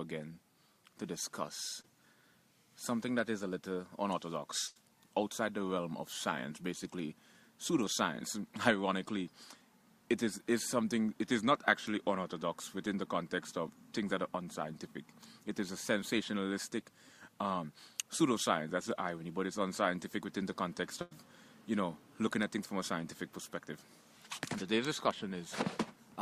again to discuss something that is a little unorthodox, outside the realm of science, basically pseudoscience. Ironically, it is, is something it is not actually unorthodox within the context of things that are unscientific. It is a sensationalistic um, pseudoscience. That's the irony, but it's unscientific within the context of, you know, looking at things from a scientific perspective. And today's discussion is